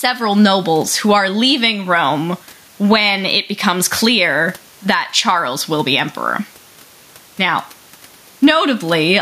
several nobles who are leaving Rome when it becomes clear that Charles will be emperor. Now, Notably,